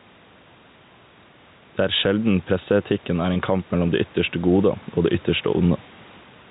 Det er sjelden presseetikken er en kamp mellom det ytterste gode og det ytterste onde.